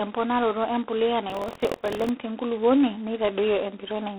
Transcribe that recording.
emponaroto empuliya naiwosee oleng' tenkulupuoni neitadoyio empiron